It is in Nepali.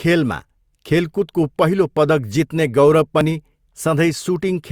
खेलमा खेलकुदको पहिलो पदक जित्ने गौरव पनि सधैँ सुटिङ